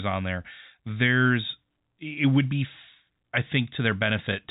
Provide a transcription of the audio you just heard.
on there. There's it would be I think to their benefit